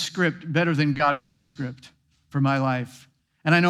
script better than God script for my life. And I know